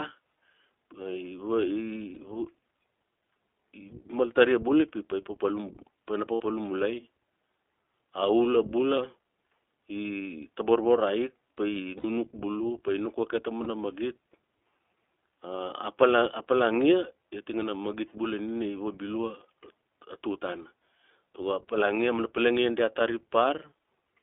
pai mal taria bula pi pai papalum, pana papalum mulai. A ula bula i tovorvor aik. Pai nunuk bula, pai nuk vake taumana magit a palangia ia tikana magit bula nina i vabilua ra tutana, ta go a palangia, ma na palangia dia tarip par